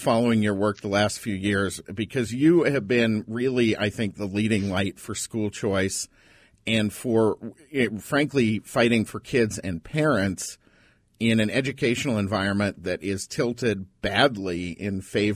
following your work the last few years because you have been really, I think, the leading light for school choice and for, eh, frankly, fighting for kids and parents in an educational environment that is tilted badly in favor